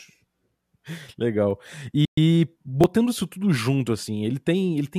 Legal. E botando isso tudo junto, assim, ele tem, ele tem